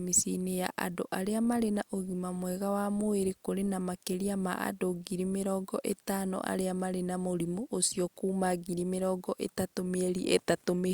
mĩciĩ-inĩ ya andũ arĩa marĩ na ũgima mwega wa mwĩrĩ kũrĩ na makĩria ma andũ ngiri mĩrongo ĩtano arĩa marĩ na mũrimũ ũcio kuuma ngiri mĩrongo ĩtatũ mĩeri ĩtatũ